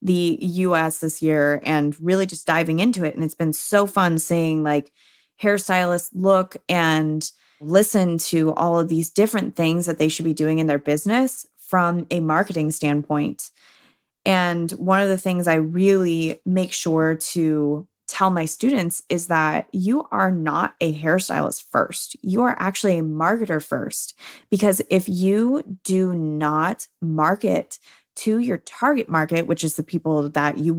the US this year and really just diving into it. And it's been so fun seeing like hairstylists look and listen to all of these different things that they should be doing in their business from a marketing standpoint. And one of the things I really make sure to tell my students is that you are not a hairstylist first. You are actually a marketer first. Because if you do not market to your target market, which is the people that you